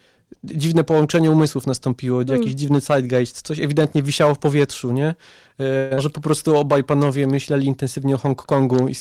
dziwne połączenie umysłów nastąpiło, mm. jakiś dziwny zeitgeist, coś ewidentnie wisiało w powietrzu, nie? E, może po prostu obaj panowie myśleli intensywnie o Hongkongu i